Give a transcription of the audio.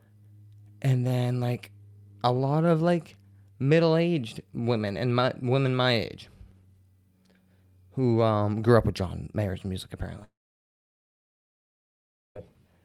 and then like a lot of like middle aged women and my, women my age who um, grew up with John Mayer's music, apparently.